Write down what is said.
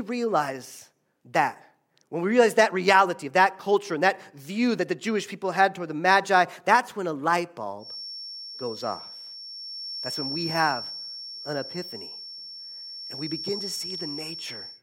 realize that, when we realize that reality of that culture and that view that the Jewish people had toward the Magi, that's when a light bulb goes off. That's when we have an epiphany and we begin to see the nature